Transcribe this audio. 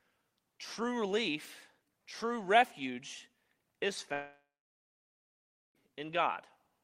true relief, true refuge is in God.